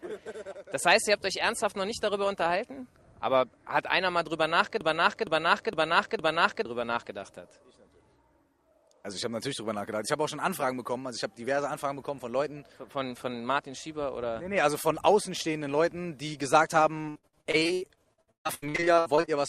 Das heißt, ihr habt euch ernsthaft noch nicht darüber unterhalten? Aber hat einer mal drüber nachgedacht? drüber nachgedacht hat? Ich also ich habe natürlich drüber nachgedacht. Ich habe auch schon Anfragen bekommen. Also ich habe diverse Anfragen bekommen von Leuten. Von, von Martin Schieber oder? Nee, nee, also von außenstehenden Leuten, die gesagt haben, ey, La Familia, wollt ihr was